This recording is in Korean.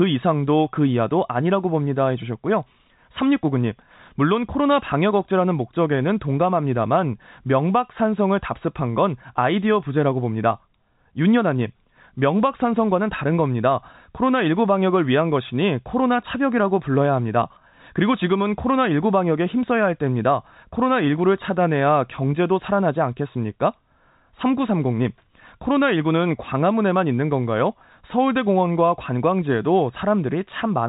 이상도 그 이하도 아니라고 봅니다. 해주셨고요. 3699님, 물론 코로나 방역 억제라는 목적에는 동감합니다만, 명박산성을 답습한 건 아이디어 부재라고 봅니다. 윤여나님, 명박산성과는 다른 겁니다. 코로나19 방역을 위한 것이니 코로나 차벽이라고 불러야 합니다. 그리고 지금은 코로나19 방역에 힘써야 할 때입니다. 코로나19를 차단해야 경제도 살아나지 않겠습니까? 3930님, 코로나19는 광화문에만 있는 건가요? 서울대 공원과 관광지에도 사람들이 참